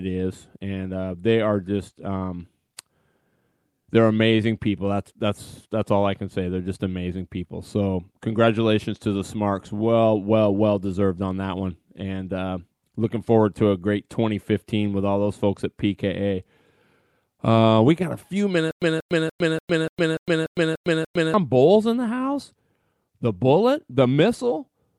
is. And uh, they are just um, they're amazing people. That's that's that's all I can say. They're just amazing people. So congratulations to the Smarks. Well, well, well deserved on that one. And uh, looking forward to a great 2015 with all those folks at PKA. Uh, we got a few minutes Ron Bowles in the house the bullet, the missile.